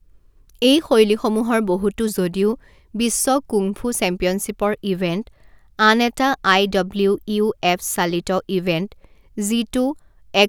এই শৈলীসমূহৰ বহুতো যদিও বিশ্ব কুংফু চেম্পিয়নশ্বিপৰ ইভেণ্ট, আন এটা আই ডব্লিউ ইউ এফ চালিত ইভেন্ট যিটো